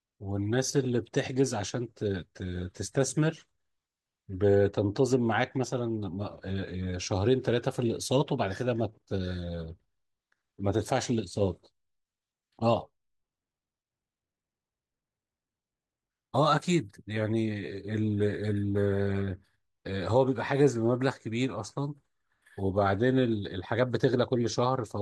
والناس اللي بتحجز عشان ت... ت... تستثمر بتنتظم معاك مثلا م- آه، آه، شهرين ثلاثة في الأقساط وبعد كده ما ت- آه، ما تدفعش الأقساط اه اه اكيد يعني ال ال آه، هو بيبقى حاجز بمبلغ كبير اصلا وبعدين ال- الحاجات بتغلى كل شهر فهو